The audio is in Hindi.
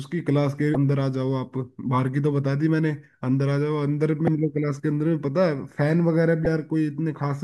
उसकी क्लास के अंदर आ जाओ आप बाहर की तो बता दी मैंने अंदर आ जाओ अंदर में मतलब क्लास के अंदर में पता है फैन वगैरह यार कोई इतने खास